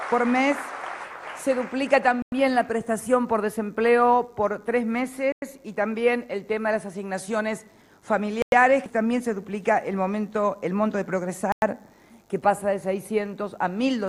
por mes. Se duplica también la prestación por desempleo por tres meses y también el tema de las asignaciones familiares, también se duplica el, momento, el monto de progresar, que pasa de 600 a 1.200